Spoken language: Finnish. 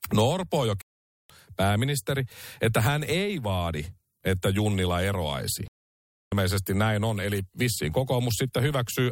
No Orpo on jo pääministeri, että hän ei vaadi, että Junnila eroaisi. Ilmeisesti näin on, eli vissiin kokoomus sitten hyväksyy